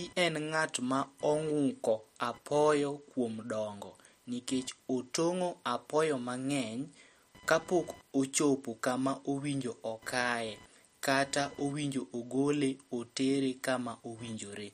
en ng'at ma ong'uko apoyo kuom dongo, nikech otong'o apoyo ma ng'eny ka pok ochopo kama owinjo okaye. Kata owinjo ogole otere kama owinjore,